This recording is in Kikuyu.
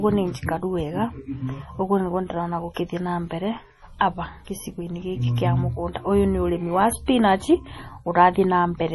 nĩ njikaru wega. Ũguo nĩguo ndĩrona gũkĩthiĩ na mbere aba gĩcigo-inĩ gĩkĩ kĩa mũgũnda. Ũyũ nĩ ũrĩmi wa spinach ũrathiĩ na mbere.